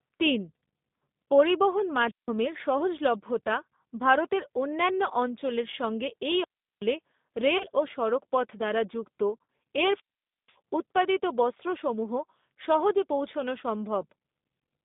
তিন। পরিবহন মাধ্যমের সহজলভ্যতা ভারতের অন্যান্য অঞ্চলের সঙ্গে রেল ও সড়কপথ দ্বারা যুক্ত উৎপাদিত বস্ত্ৰসমূহ সহজে পৌঁছোনো সম্ভব।